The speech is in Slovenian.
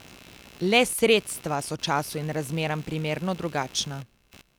Le sredstva so času in razmeram primerno drugačna.